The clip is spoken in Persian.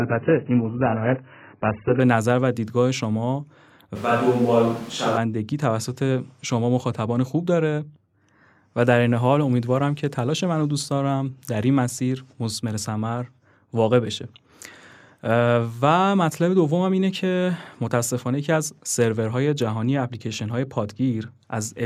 البته این موضوع در نهایت بسته به نظر و دیدگاه شما و دنبال شوندگی توسط شما مخاطبان خوب داره و در این حال امیدوارم که تلاش منو دوست دارم در این مسیر مثمر سمر واقع بشه و مطلب دومم اینه که متاسفانه یکی از سرورهای جهانی اپلیکیشن های پادگیر از